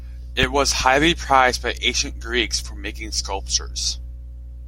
It was highly prized by ancient Greeks for making sculptures.